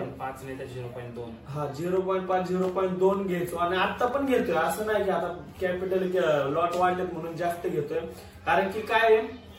पाच नाही तर झिरो पॉईंट दोन हा झिरो पॉईंट पाच झिरो पॉईंट दोन घ्यायचो आणि आता पण घेतोय असं नाही की आता कॅपिटल लॉट वाढलेत म्हणून जास्त घेतोय कारण की काय आहे